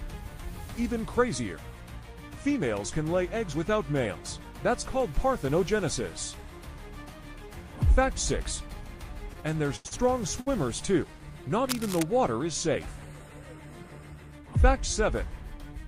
5. Even crazier. Females can lay eggs without males. That's called parthenogenesis. Fact 6. And they're strong swimmers too. Not even the water is safe. Fact 7.